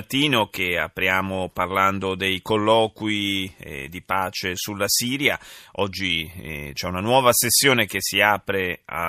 Mattino che apriamo parlando dei colloqui eh, di pace sulla Siria. Oggi eh, c'è una nuova sessione che si apre ad